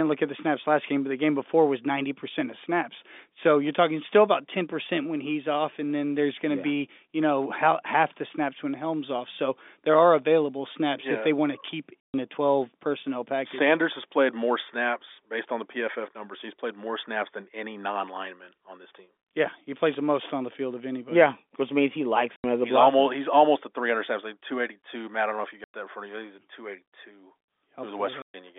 didn't look at the snaps last game, but the game before was 90% of snaps. So you're talking still about 10% when he's off, and then there's going to yeah. be, you know, half the snaps when Helm's off. So there are available snaps yeah. if they want to keep in a 12 personnel package. Sanders has played more snaps based on the PFF numbers. He's played more snaps than any non lineman on this team. Yeah, he plays the most on the field of anybody. Yeah, which means he likes him as a he's blocker. almost he's almost a 300 snaps, like 282. Matt, I don't know if you got that in front of you. He's a 282 I'll through the West Virginia